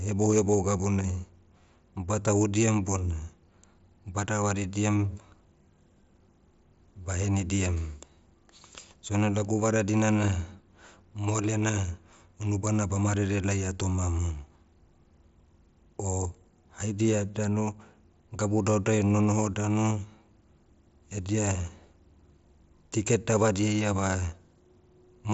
hebou hebou gabunai, batahudiam bona, badavaridiam, bahenidiam. So na lagu vara dinana, moalena, unubana ba marere laia tomamu. O, haidia danu, gabu daudauai nonoho danu, edia, ticket davadia iava,